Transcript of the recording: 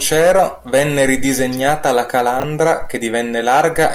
Ranchero venne ridisegnata la calandra che divenne larga e